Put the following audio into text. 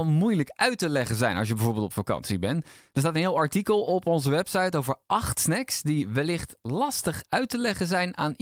moeilijk uit te leggen zijn als je bijvoorbeeld op vakantie bent. Er staat een heel artikel op onze website over acht snacks die wellicht lastig uit te leggen zijn aan